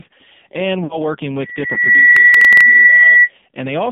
and working with different producers such as Weird Al. And they